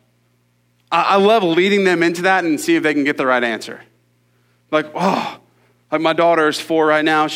I, love leading them into that and see if they can get the right answer. Like, oh, like my daughter is four right now.